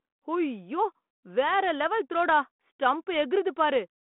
உய்யோ! வேற level throw டா. Stump எகிறுது பாரு!